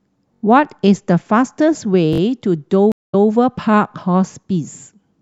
what is the fastest way to Dover Park Hospice